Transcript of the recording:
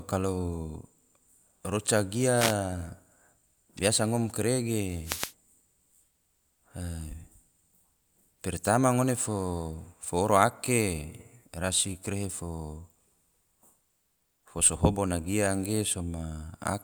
kalo roca gia biasa ngom kare ge pertama ngone fo oro ake, rasi karehe fo so hobo na gia ge soma